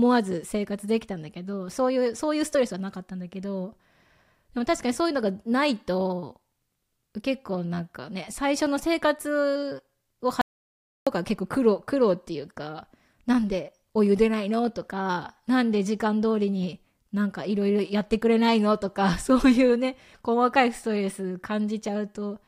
わず生活できたんだけどそういうそういうストレスはなかったんだけどでも確かにそういうのがないと結構なんかね最初の生活を始ろが結構苦労苦労っていうかなんでお湯出ないのとかなんで時間通りになんかいろいろやってくれないのとか そういうね細かいストレス感じちゃうと